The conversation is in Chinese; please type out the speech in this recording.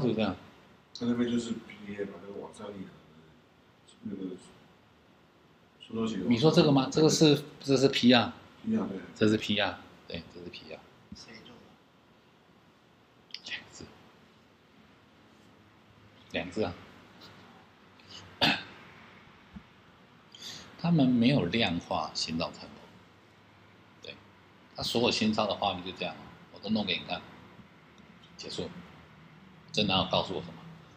图这样。它那边就是皮啊，那个网上银行那个操作你说这个吗？这个是这是 P 啊。皮啊对。这是 P 啊。对，这是皮呀。谁做的？两只，两只啊！他们没有量化心脏彩超，对，他所有心脏的画面就这样，我都弄给你看，结束。真的要告诉我什么？